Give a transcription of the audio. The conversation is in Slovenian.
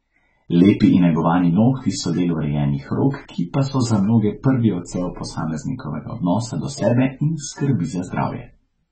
Lepi in negovani nohti so del urejenih rok, ki pa so za mnoge prvi odsev posameznikovega odnosa do sebe in skrbi za zdravje.